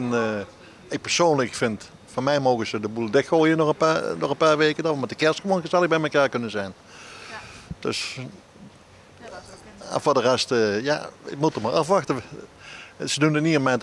eh, ik persoonlijk vind van mij mogen ze de boel dichtgooien nog een paar, nog een paar weken. dan met de kerst gewoon gezellig bij elkaar kunnen zijn. Ja. Dus en voor de rest, eh, ja, ik moet er maar afwachten. Ze doen er niet een maand te